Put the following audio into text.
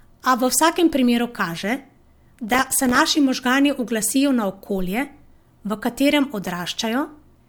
A v vsakem primeru kaže, da se naši možgani uglasijo na okolje, v katerem odraščajo,